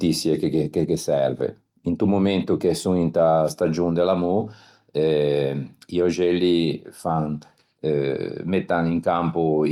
notissie che ghe serve. Into momento che son inta stagion de l'amô eh i oxelli fan, mettan in campo